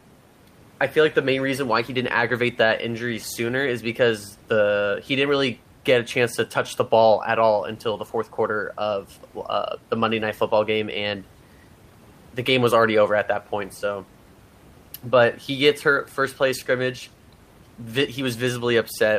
I feel like the main reason why he didn't aggravate that injury sooner is because the he didn't really get a chance to touch the ball at all until the fourth quarter of uh, the Monday night football game, and the game was already over at that point. So, but he gets hurt first play scrimmage. he was visibly upset,